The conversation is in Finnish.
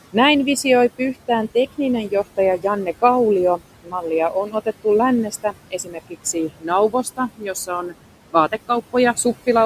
Näin visioi Pyhtään tekninen johtaja Janne Kaulio. Mallia on otettu lännestä, esimerkiksi Nauvosta, jossa on vaatekauppoja, suppilautojen